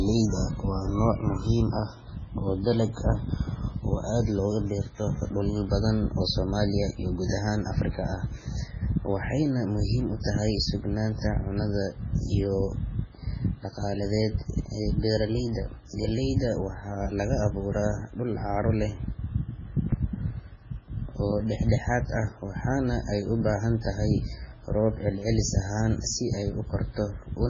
galeyda waa nooc muhiim ah oo dalag ah oo aad looga beerto dhulal badan oo Soomaaliya iyo guud ahaan Afrika ah, waxayna muhiim u tahay sugnaanta cunnada iyo il-dhaqaaleed ee beeraleyda. Galeyda waxaa laga beeraa dhul carro leh oo dhax-dhexaad ah, waxaana ay u baahan tahay roob celcelis ahaan ah si ay u korto